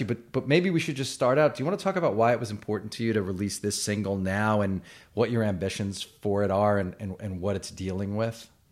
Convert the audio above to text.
you, but but maybe we should just start out. Do you want to talk about why it was important to you to release this single now and what your ambitions for it are and and, and what it's dealing with?